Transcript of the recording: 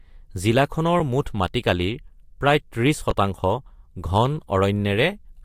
জিলাখনৰ মুঠ মাটিকালিৰ প্ৰায় ৩০% ঘন অৰণ্যেৰে